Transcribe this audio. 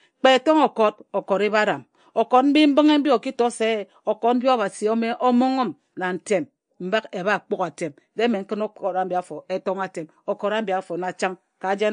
kpe e tonghe okot, okot i beram. O kot mbi mbǝnghe mbi o ki to se ee okot mbi Obhasi ome o monghe m ntem m bak e bha kpughe atem dee mme n kǝn okot ambi afo e tonghe atem, okot ambi afo na changka jena,